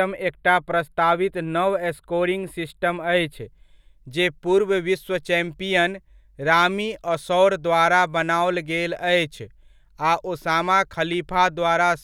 एकटा प्रस्तावित नव स्कोरिंग सिस्टम अछि जे पूर्व विश्व चैम्पियन, रामी अशौर द्वारा बनाओल गेल अछि आ ओसामा खलीफा द्वारा